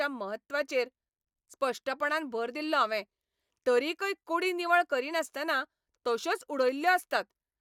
म्हत्वाचेर स्पश्टपणान भर दिल्लो हांवें. तरीकय कूडी निवळ करीनासतना तशोच उडयल्ल्यो आसतात.